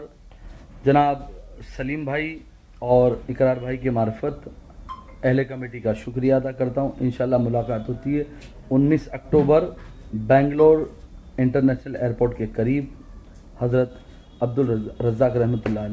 जनाब सलीम भाई और इकरार भाई के मार्फत अहले कमेटी का शुक्रिया अदा करता हूँ इन मुलाकात होती है उन्नीस अक्टूबर बेंगलोर इंटरनेशनल एयरपोर्ट के करीब हज़रत अब्दुल रज़ाक रहमत